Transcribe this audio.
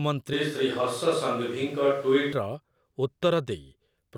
ଗୃହମନ୍ତ୍ରୀ ଶ୍ରୀ ହର୍ଷ ସଂଘଭିଙ୍କ ଟୁଇଟ୍‌ର ଉତ୍ତର ଦେଇ